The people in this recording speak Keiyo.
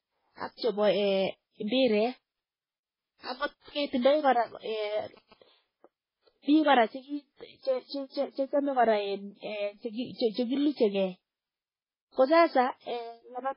Ak chepo een mbireet, ang'ot ketindoi kora piik kora chiki che- che- che chame kora iin che- che- che kiluchekei, ko sasa